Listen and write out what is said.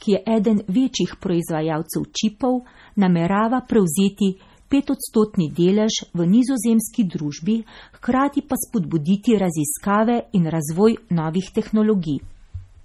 ki je eden večjih proizvajalcev čipov, namerava prevzeti petodstotni delež v nizozemski družbi hkrati pa spodbuditi raziskave in razvoj novih tehnologij.